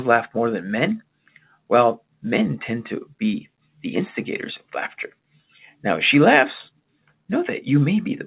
laugh more than men, while men tend to be the instigators of laughter. Now, if she laughs, know that you may be the